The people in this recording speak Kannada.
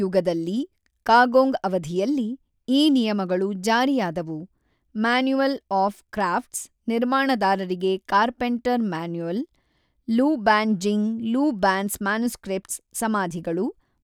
ಯುಗದಲ್ಲಿ ಕಾಗೊಂಗ್ ಅವಧಿಯಲ್ಲಿ ಈ ನಿಯಮಗಳು ಜಾರಿಯಾದವು ಮ್ಯಾನ್ಯುವಲ್ ಆಫ್ ಕ್ರಾಫ್ಟ್ಸ್ ನಿರ್ಮಾಣದಾರರಿಗೆ carpenter manual Lu Ban Jing Lu Ban's manuscript ಸಮಾಧಿಗಳು